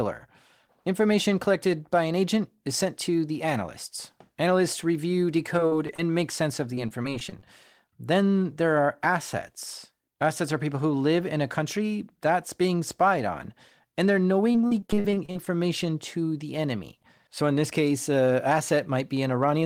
Information collected by an agent is sent to the analysts. Analysts review, decode, and make sense of the information. Then there are assets. Assets are people who live in a country that's being spied on, and they're knowingly giving information to the enemy. So in this case, uh, asset might be an Iranian